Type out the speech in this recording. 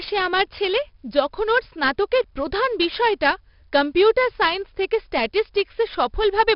মাসে আমার ছেলে যখন ওর স্নাতকের প্রধান বিষয়টা কম্পিউটার সায়েন্স থেকে স্ট্যাটিসটিক্সে সফলভাবে